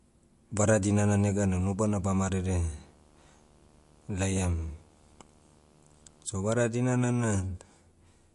vara dinana neganai unubana bamarere, laiam. So vara dinana na,